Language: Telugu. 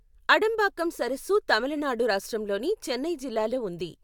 అడంబాక్కం సరస్సు తమిళనాడు రాష్ట్రంలోని చెన్నై జిల్లాలో ఉంది.